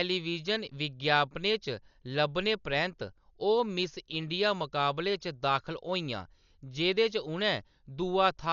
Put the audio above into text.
television विज्ञापनें च लब्भने परैंत्त, ओह् मिस इंडिया मकाबले च दाखल होइयां, जेह्‌‌‌दे च उʼनैं दूआ